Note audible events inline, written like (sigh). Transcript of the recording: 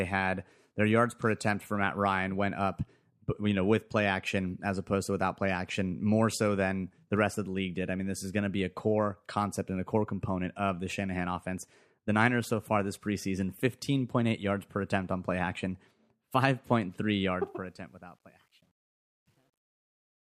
had their yards per attempt for Matt Ryan went up you know, with play action as opposed to without play action, more so than the rest of the league did. I mean, this is going to be a core concept and a core component of the Shanahan offense. The Niners so far this preseason, 15.8 yards per attempt on play action, 5.3 yards per attempt without play action. (laughs) That's That's